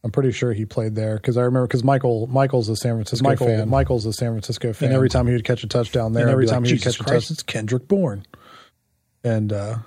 I'm pretty sure he played there because I remember because Michael Michael's a San Francisco fan, and every time he would catch a touchdown there, I'd be like, Jesus Christ, it's Kendrick Bourne, and uh,